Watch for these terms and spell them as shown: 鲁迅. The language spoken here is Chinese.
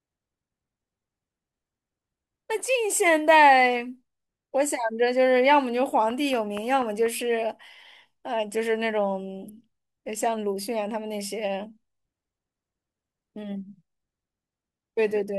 那近现代，我想着就是要么就皇帝有名，要么就是，呃，就是那种呃像鲁迅啊他们那些，嗯，对对